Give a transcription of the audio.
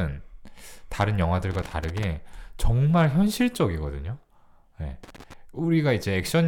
다른 영화들과 다르게 정말 현실적이거든요. 네. 우리가 이제 액션